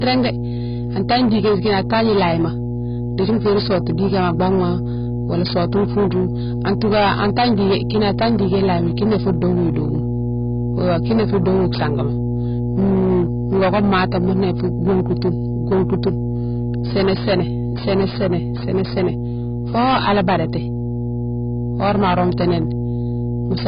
réghe dé, an tagne diké, kinan tagne lahima dékdi mo férine sotou dikéma an baghma, wala sotou fourou antouka an tagne diké, kinan a tagne diké lahima kiné fé dowou wo douilma, o kiné dowou wo sanguima, wogane mati mounné ifou wongoutoune- wongoutoune sini- sini- sini- sini- sini- sini fo ala badati horéma a roumtini ni mo